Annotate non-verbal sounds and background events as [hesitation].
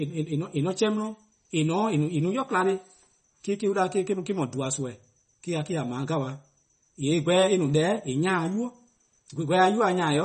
:yeh :eh [hesitation] na-a 'chehn 'di-'. en :ne-a :en no 'yi kma-deh. [hesitation] me-: 'dhu :dhuba: :nimi-', me-: :a 'ble 'gabaa. :yee' 'gweh eh no deh :eh 'nya-dih-a 'nynuu'. 'Gweh-a 'nynuu-a